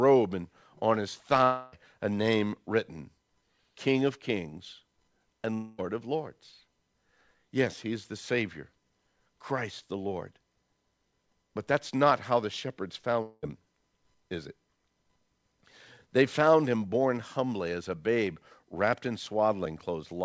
robe and on his thigh a name written. King of kings and Lord of lords. Yes, he is the Savior, Christ the Lord. But that's not how the shepherds found him, is it? They found him born humbly as a babe, wrapped in swaddling clothes,